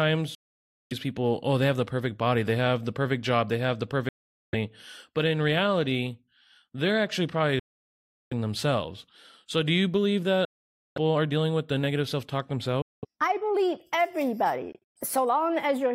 times these people, oh, they have the perfect body, they have the perfect job, they have the perfect family. But in reality, they're actually probably themselves. So, do you believe that people are dealing with the negative self talk themselves? I believe everybody, so long as you're a